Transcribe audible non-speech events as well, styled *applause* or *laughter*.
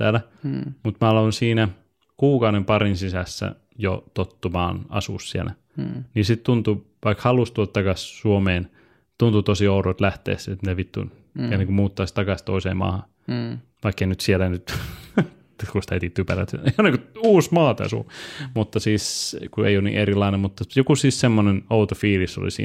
täällä. Mm. Mutta mä aloin siinä kuukauden parin sisässä jo tottumaan asua siellä. Mm. Niin sitten tuntui, vaikka halusi tuoda takaisin Suomeen, tuntui tosi oudot lähteä, että ne vittu mm. ja niin kuin muuttaisi takaisin toiseen maahan. Mm. Vaikka nyt siellä nyt *laughs* kuulostaa heti typerät. Ihan niin uusi maa tai sun. Mutta siis, kun ei ole niin erilainen, mutta joku siis semmoinen outo fiilis oli siinä,